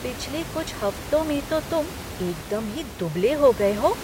पिछले कुछ हफ्तों में तो तुम एकदम ही दुबले हो गए हो!